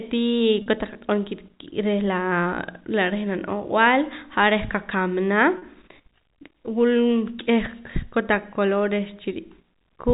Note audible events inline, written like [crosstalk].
je'tii kotaq ak'on [hesitation] reh laa reh la no'ojb'al ja'ar reh qakamana wul k'eh kotaq colores chiri